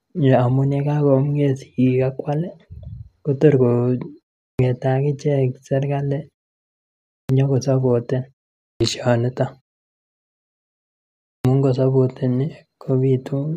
amun ye kagonget sigik ak kwal kotor kongete agichek serkali konyokosapoten boisioniton amun kosopoteni